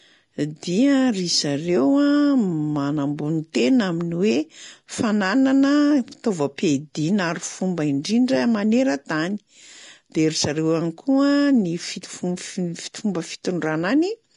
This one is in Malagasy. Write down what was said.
dia ry zareo a manambony tena amin'ny hoe fananana fitaovam-piadiana harifomba indrindra maneran-tany, de ry zareo ihany koa ny fit- fomba fitondrana any